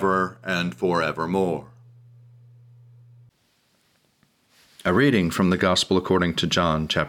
forever and forevermore. A reading from the Gospel according to John, chapter